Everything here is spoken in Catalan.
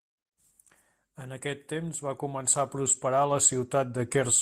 En aquest temps va començar a prosperar la ciutat de